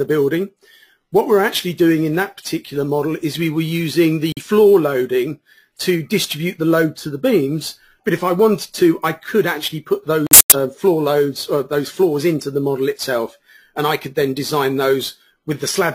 the building. What we're actually doing in that particular model is we were using the floor loading to distribute the load to the beams. But if I wanted to, I could actually put those uh, floor loads or uh, those floors into the model itself and I could then design those with the slab